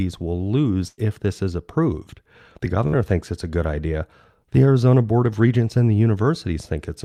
will lose if this is approved. The governor thinks it's a good idea. The Arizona Board of Regents and the universities think it's